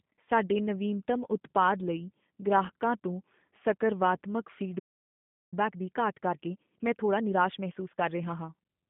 ਸਾਡੇ ਨਵੀਨਤਮ ਉਤਪਾਦ ਲਈ ਗ੍ਰਾਹਕਾਂ ਤੋਂ ਸਕਰਵਾਤਮਕ ਫੀਡਬੈਕ ਦੀ ਘਾਟ ਕਰਕੇ ਮੈਂ ਥੋੜ੍ਹਾ ਨਿਰਾਸ਼ ਮਹਿਸੂਸ ਕਰ ਰਿਹਾ ਹਾਂ।